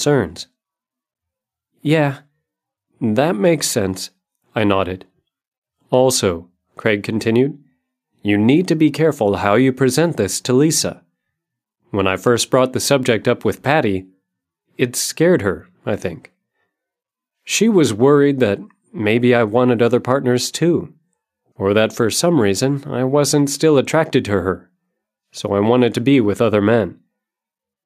concerns. Yeah, that makes sense, I nodded. Also, Craig continued, you need to be careful how you present this to Lisa. When I first brought the subject up with Patty, it scared her, I think. She was worried that maybe I wanted other partners too or that for some reason I wasn't still attracted to her, so I wanted to be with other men.